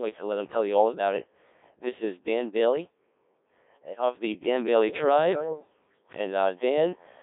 wait to let him tell you all about it. This is Dan Bailey of the Dan Bailey Hello. Tribe. And uh, Dan,